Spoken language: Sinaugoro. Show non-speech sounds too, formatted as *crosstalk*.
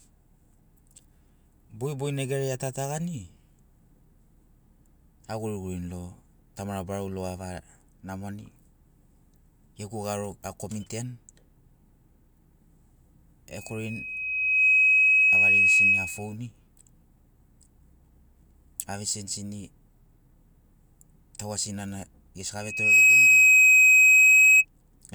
*noise* bogibogi negariai atatagani, agurigurini loga tamara barau logo avaga namoani gegu garo akomitiani. Ekorini avarigisini afouni avesenisini taua sinana gesi gavetore logoni